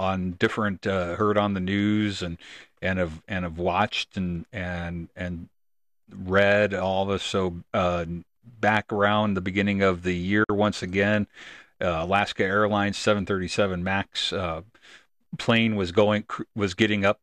on different uh, heard on the news and and have and have watched and and and read all this. So uh, back around the beginning of the year once again, uh, Alaska Airlines 737 Max uh, plane was going was getting up